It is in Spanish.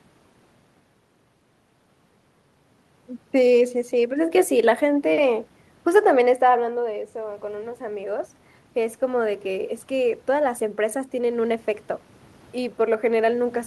Sí, sí, sí, pues es que sí, la gente, justo también estaba hablando de eso con unos amigos, que es como de que es que todas las empresas tienen un efecto y por lo general nunca